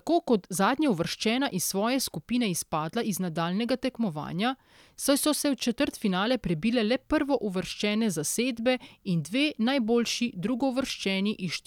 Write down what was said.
tako kot zadnjeuvrščena iz svoje skupine izpadla iz nadaljnjega tekmovanja, saj so se v četrtfinale prebile le prvouvrščene zasedbe in dve najboljši drugouvrščeni iz